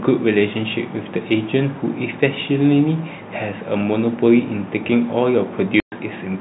good relationship with the agent who efficiently has a monopoly in taking all your produce is